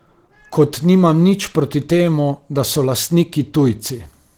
Kot nimam nič proti temu, da so lastniki tujci.